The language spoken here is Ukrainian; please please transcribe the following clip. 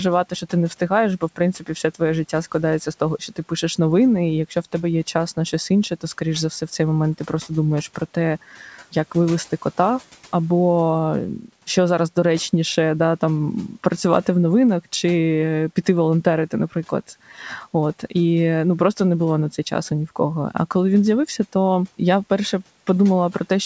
переживати, що ти не встигаєш, бо в принципі все твоє життя складається з того, що ти пишеш новини, і якщо в тебе є час на щось інше, то скоріш за все в цей момент ти просто думаєш про те, як вивести кота або що зараз доречніше, да, там працювати в новинах чи піти волонтерити, наприклад. От і ну просто не було на цей часу ні в кого. А коли він з'явився, то я вперше подумала про те,